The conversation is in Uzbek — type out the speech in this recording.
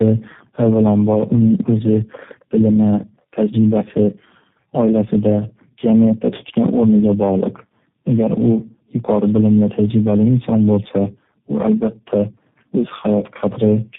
avvalambor uning o’zi, bilimi, tajribasi, oilasida, jamiyatda tutgan o’rniga bog’liq. Agar u yuqori bilimli tajribali inson bo’lsa, u albatta o’z hayot qadri